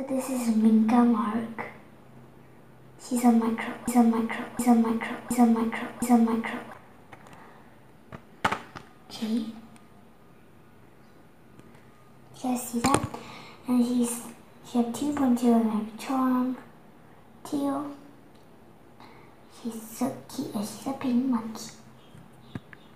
So this is Minka Mark. She's a light. Okay. You guys see that? And she's she has two point two and her Teal. She's so cute. She's a pink monkey